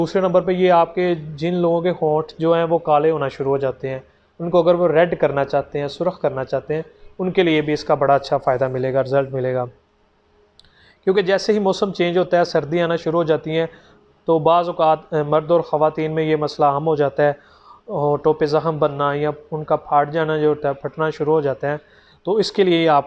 دوسرے نمبر پہ یہ آپ کے جن لوگوں کے ہونٹ جو ہیں وہ کالے ہونا شروع ہو جاتے ہیں ان کو اگر وہ ریڈ کرنا چاہتے ہیں سرخ کرنا چاہتے ہیں ان کے لیے بھی اس کا بڑا اچھا فائدہ ملے گا رزلٹ ملے گا کیونکہ جیسے ہی موسم چینج ہوتا ہے سردی آنا شروع ہو جاتی ہیں تو بعض اوقات مرد اور خواتین میں یہ مسئلہ عام ہو جاتا ہے ٹوپ زخم بننا یا ان کا پھاٹ جانا جو ہوتا ہے پھٹنا شروع ہو جاتا ہے تو اس کے لیے آپ